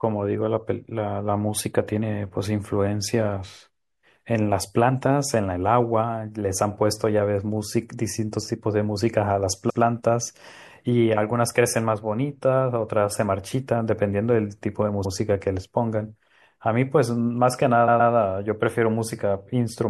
como digo, la, pel- la, la música tiene pues influencias en las plantas, en el agua, les han puesto, ya ves, músic distintos tipos de músicas a las plantas y algunas crecen más bonitas, otras se marchitan, dependiendo del tipo de música que les pongan. A mí, pues, más que nada, yo prefiero música